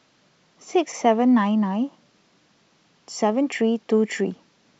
six seven nine nine seven three two three